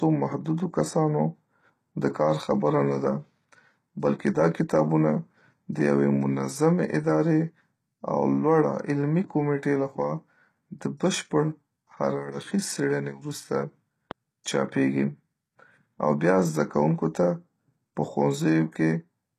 څو محدودو کسانو د کار خبره ده بلکې دا کتابونه د یوې منظمې اداري او لوړ علمي کمیټي لخوا د بشپړ هر اړخیز څیړني وروسته چاپیږي او بیا زده کوونکيو ته په ښوونځیو کې